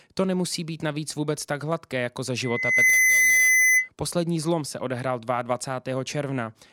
To nemusí být navíc vůbec tak hladké jako za života Petra Kellnera. Poslední zlom se odehrál 22. června.